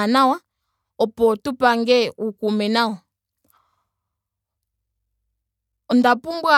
omwaanawa opo tu pange uukuume nayo. onda pumbwa